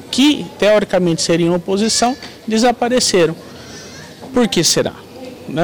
que teoricamente seriam oposição desapareceram. Por que será?